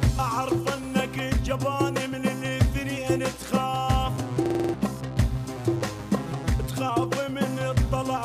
أعرف أنك جبان من اللي أنت